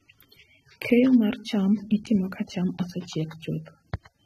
Keyo mar cham itimo ka cham osechiek chuth.